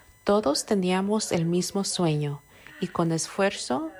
Todos teníamos el mismo sueño, y con esfuerzo,